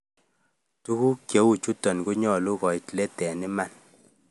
Tuguk che u choton konyolu koit let en iman,.